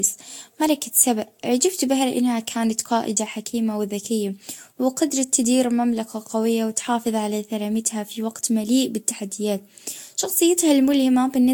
عصرة اه وحكيه على المجتمعات بطريقة جديدة اه كلامها يعطيك نظرة عميقة على